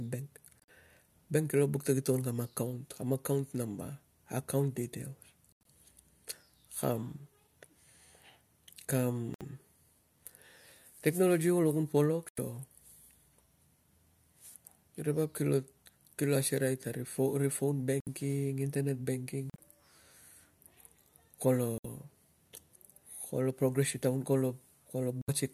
nei bank. Bank kilo buk account kam ta account namba, account details, kam, kam technology ngolo kun polok so ri vap kilo, kilo asereai t atari phone banking, internet banking, kolo, kolo progress si taun ke, kolo buat si